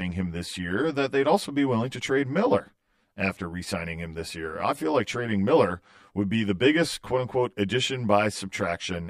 him this year, that they'd also be willing to trade Miller after re signing him this year. I feel like trading Miller would be the biggest quote unquote addition by subtraction